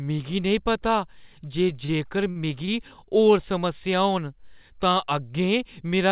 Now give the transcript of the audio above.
मिगी नेईं पता जे जेकर मिगी होर समस्यां होन तां अग्गें मेरा